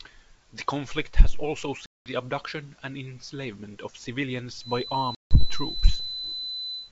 The conflict has also seen the abduction and enslavement of civilians by armed troops.